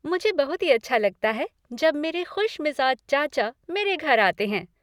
मुझे बहुत ही अच्छा लगता है जब मेरे खुशमिजाज चाचा मेरे घर आते हैं,